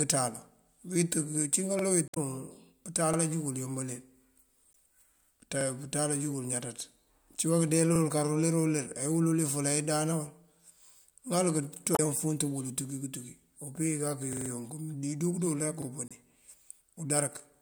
ngënţáalu. Ngëyët, uncí kaloŋ ngëyët ngun pënţáal ajúg ngël ayombalir, pënţáal anjúg ngël ñáaţaţ. Uncíbá këndeela wul karo uler oler ewël wël ifëla edáanan wël ŋal kënţúwáananţun efúuntëmbí untúki këntúki. Opí kak yunk dí dúunk këndúu wël rek upëni. Undarëk